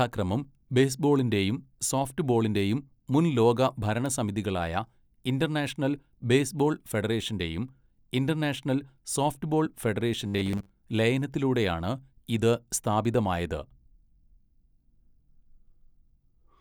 യഥാക്രമം ബേസ്ബോളിന്റെയും സോഫ്റ്റ് ബോളിന്റെയും മുൻ ലോക ഭരണ സമിതികളായ ഇന്റർനാഷണൽ ബേസ്ബോൾ ഫെഡറേഷന്റെയും ഇന്റർനാഷണൽ സോഫ്റ്റ്ബോൾ ഫെഡറേഷന്റെയും ലയനത്തിലൂടെയാണ് ഇത് സ്ഥാപിതമായത്.